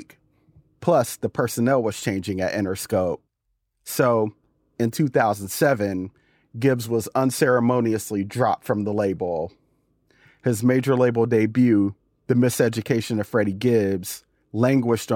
Plus, the personnel was changing at Interscope. So, in 2007, Gibbs was unceremoniously dropped from the label. His major label debut, The Miseducation of Freddie Gibbs, languished